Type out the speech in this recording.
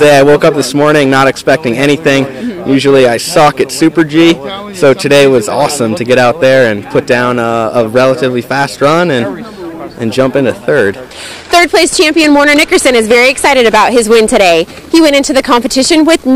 day. I woke up this morning not expecting anything. Usually I suck at Super G, so today was awesome to get out there and put down a, a relatively fast run and and jump into third. Third place champion Warner Nickerson is very excited about his win today. He went into the competition with